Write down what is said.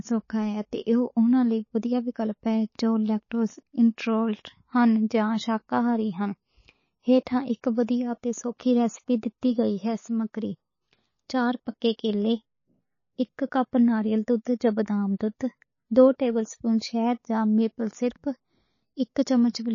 سوکھے یا؟ ایہ اُنہاں لئی بڑیا پِک اے، جو لیکٹوز اِنٹولرینٹ ہن یا شیف ہن۔ ایہ تاں اک بڑیا تے سوہنی دیسی ریسیپی اے۔ سمگری: چار پکے کیلے، اک کپ ناریل دا دودھ یا بادام دا دودھ، دو ٹیبل سپون شہد یا میپل سیرپ، اک چمچ